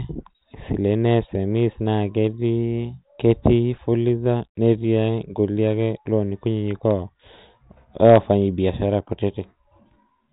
silen eSMEs naa ketii, ketii fuliza , netii nkulie ake looni oo owafanyi biashara kutiti.